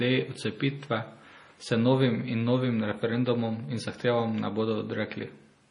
ideji odcepitve, se novim in novim referendumom in zahtevam ne bodo odrekli.